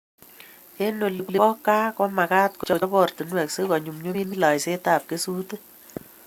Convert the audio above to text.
Eng olin bo kaa ko magat kechop oratinwek si ko nyumnyumitu laiset ab kesutik